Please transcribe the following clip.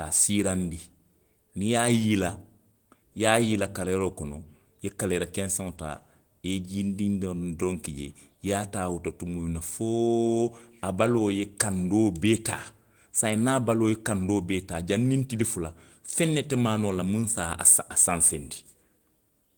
ka a siirandi. Niŋ i ye a yiila; i ye a yiila kaleeroo kono. i ye kaleera kenseŋo taa, i ye jiindiŋ dow, doroŋ ki jee. i ye a taa wo to tumoo miŋ na fo a baloo ye kandoo bee taa. saayiŋ niŋ a baloo ye kandoo bee taa, janniŋ tili fula, feŋ ne te maa noo la muw se a saŋ, sanseendi.